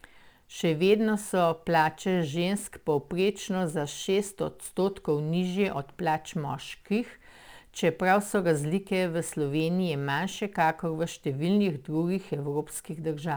Še vedno so plače žensk povprečno za šest odstotkov nižje od plač moških, čeprav so razlike v Sloveniji manjše kakor v številnih drugih evropskih